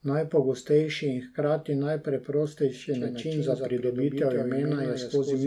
Najpogostejši in hkrati najpreprostejši način za pridobitev imena je skozi